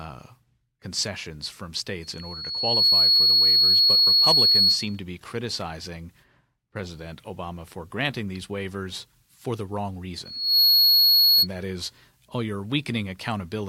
uh, concessions from states in order to qualify for the waivers. But Republicans seem to be criticizing President Obama for granting these waivers for the wrong reason. And that is, oh, you're weakening accountability